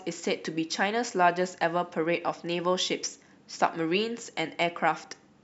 is said to be China's largest ever parade of naval ships submarines and aircraft